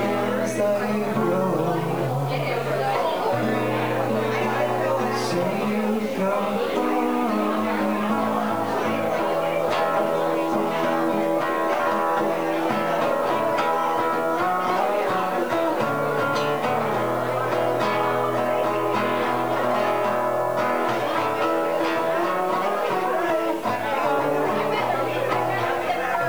demands that you grow. So you go.